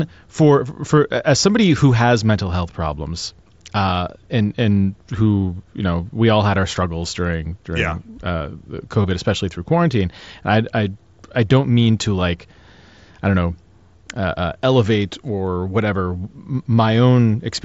for for as somebody who has mental health problems, uh, and and who you know we all had our struggles during during yeah. uh, COVID, especially through quarantine. And I, I I don't mean to like I don't know uh, uh elevate or whatever my own